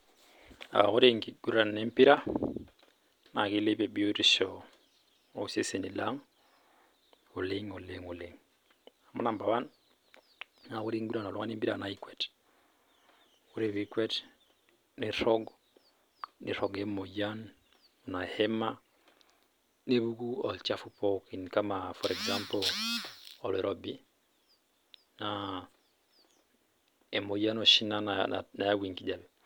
Ore enkiguran embira naa keilepie biotisho oseseni lang oleng, oleng, oleng amu number one naaku ore eninguran oltungani imbira naa ikwet, ore piikwet nirog, nirogue emoyian nihema nepuku olchafu pookin kama for example oloirobi naa emoyian oshi inia neayau enkijape,